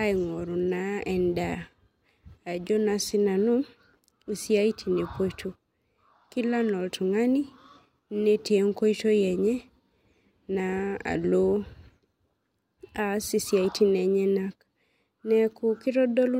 aingoru endaa ajo na sinanu isiatin epoito kelo ana oltungani netii enkoitoi enye na alo aas siatin enyenak neaku kitadolu